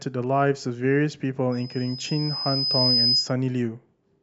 the lives of various people including Chin Harn Tong and Sonny Liew